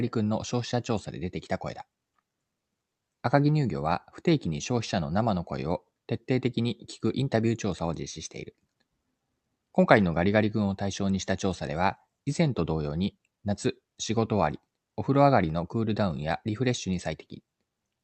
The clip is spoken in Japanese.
リ君の消費者調査で出てきた声だ。赤木乳業は不定期に消費者の生の声を徹底的に聞くインタビュー調査を実施している。今回のガリガリ君を対象にした調査では、以前と同様に、夏、仕事終わり、お風呂上がりのクールダウンやリフレッシュに最適。